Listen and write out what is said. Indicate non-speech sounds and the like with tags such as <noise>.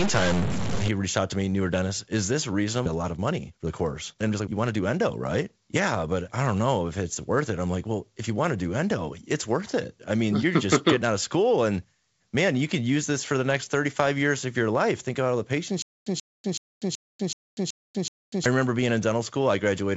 meantime, he reached out to me, newer dentist. is this reasonable a lot of money for the course. And I'm just like, you want to do endo, right? yeah, but I don't know if it's worth it. I'm like, well, if you want to do endo, it's worth it. I mean, you're just <laughs> getting out of school and man, you could use this for the next 35 years of your life. Think about all the patients remember being in dental school. I graduated